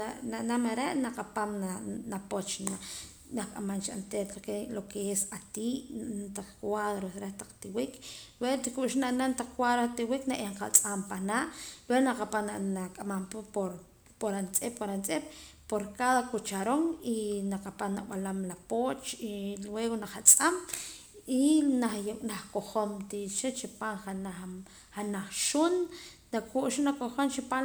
naam are' na kapaam na poochona nah q'amancha oontera lo que es ati' ma taq cuadros reh tiwik luego ti ku'xa xab'an cuadros reh la tiwik na ye'eem qa atz'aam panaa' luego na kapaam na q'aman pa por untz'ip por untz'ip por cada cucharon y na kapaam na b'alaam la pooch y luego la jatz'aam y nah kojoom ti cha chi paam janaj janaj